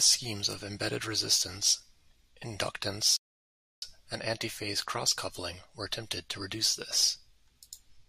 schemes of embedded resistance, inductance and antiphase cross-coupling were attempted to reduce this.